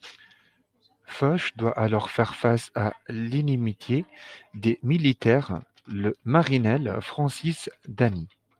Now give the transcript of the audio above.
Fuchs doit alors faire face à l'inimitié des militaires Le Marinel, Francis Dhanis.